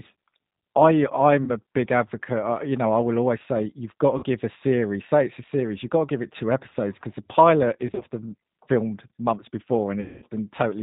is, I I'm a big advocate. I, uh, you know, I will always say you've got to give a series. Say it's a series, you've got to give it two episodes because the pilot is often filmed months before and often totally